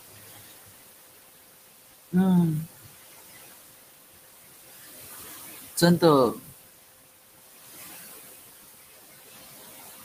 嗯真的